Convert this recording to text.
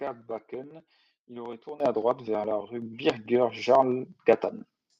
il aurait tourné à droite vers la rue Birger Jarlsgatan.